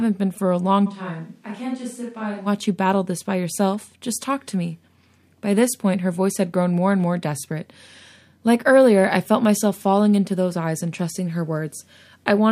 haven't been for a long time. I can't just sit by and watch you battle this by yourself. Just talk to me. By this point, her voice had grown more and more desperate. Like earlier, I felt myself falling into those eyes and trusting her words. I wanted